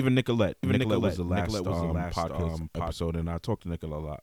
even Nicolette. Nicolette was the last um, podcast episode, and I talked to Nicolette a lot,